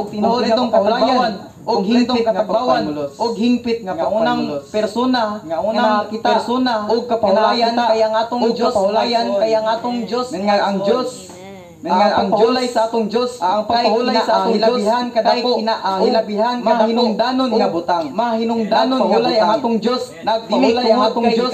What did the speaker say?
og tinuod nga kapahulayan, kumpletong katagbawan og hingpit nga pagpahimulos. Nga unang persona nga nakakita og kapahulayan kay ang atong Dios mga igsoon. Amen. Men nga ang Dios uh, ah, ang pagpahulay sa atong Dios kay kinahilabihan ah, uh, kadako og mahinungdanon nga butang. Amen. Nagpahulay ang atong Dios